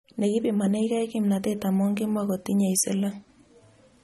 Nekipimanekei kimnatet amu kimakotinyei siling